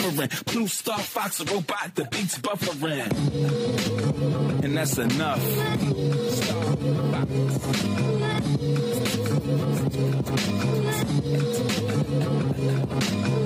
buffering. Plus Star Fox, a robot spot, the beat's buffering. And that's enough.